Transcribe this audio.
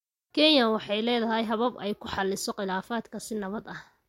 Kenya waxay leedahay habab ay ku xalliso khilaafaadka si nabad ah.